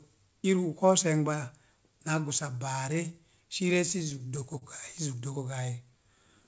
ru'uk koou sengba naa gusa baare sə i ree sə i zugto koga ai, i zugto koga ai,